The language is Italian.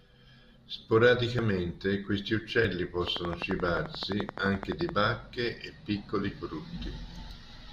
Sporadicamente, questi uccelli possono cibarsi anche di bacche e piccoli frutti.